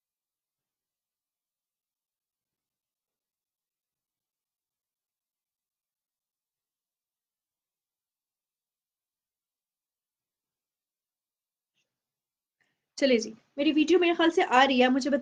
चले जी मेरी वीडियो मेरे ख्याल से आ रही है मुझे